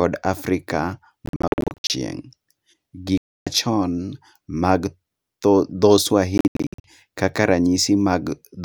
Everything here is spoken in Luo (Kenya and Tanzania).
kod Africa ma wuok chieng'. Gik machon mag dhog Swahili kaka ranyisi mag